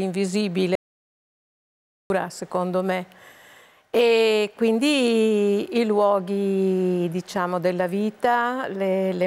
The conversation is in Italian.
l'invisibile pittura secondo me e quindi i luoghi diciamo, della vita, le, le